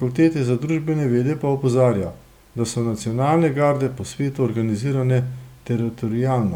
fakultete za družbene vede pa opozarja, da so nacionalne garde po svetu organizirane teritorialno.